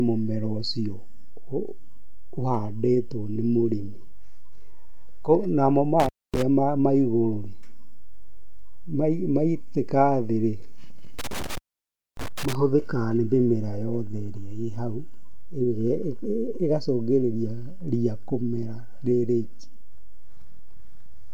mũmera ũcio ũhandĩtwo nĩ mũrĩmi, namo maĩ ma igũrũ-rĩ, maitĩka thĩ-rĩ, mahũthĩkaga nĩ mĩmera yothe ĩrĩa ĩ hau, ĩgacungĩrĩria ria kũmera rĩ rĩiki.